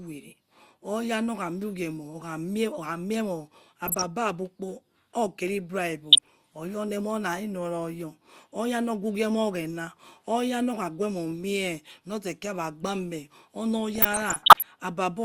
wele oya lokha mugher moi okha miemo ababa bu kpo okere boibe bu oye ole mona aila eno'oyo oya lokha guimo mie lege ke wagba mie ole moma ababo